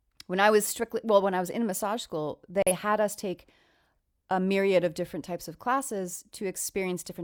when I was strictly, well, when I was in massage school, they had us take a myriad of different types of classes to experience different